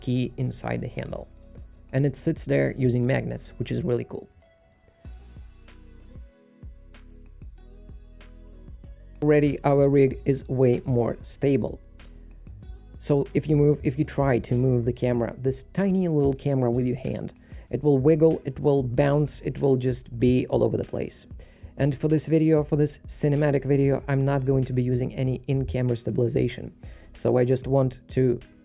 key inside the handle. And it sits there using magnets, which is really cool. Already our rig is way more stable. So if you move, if you try to move the camera, this tiny little camera with your hand, it will wiggle, it will bounce, it will just be all over the place. And for this video, for this cinematic video, I'm not going to be using any in-camera stabilization. So I just want to,